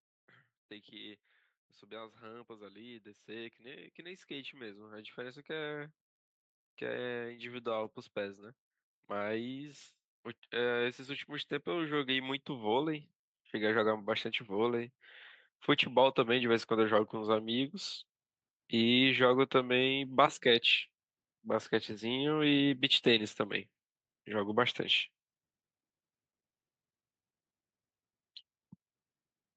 Tem que subir as rampas ali, descer, que nem, que nem skate mesmo. A diferença é que é, que é individual pros pés, né? Mas u- é, esses últimos tempos eu joguei muito vôlei. Cheguei a jogar bastante vôlei. Futebol também, de vez em quando eu jogo com os amigos. E jogo também basquete. Basquetezinho e beach tênis também. Jogo bastante.